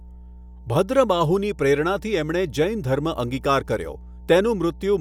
ભદ્રબાહુની પ્રેરણાથી એમણે જૈનધર્મ અંગીકાર કર્યો તેનું મૃત્યુ